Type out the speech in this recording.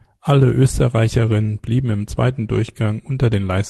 Alle Österreicherinnen blieben im zweiten Durchgang unter den Leistungen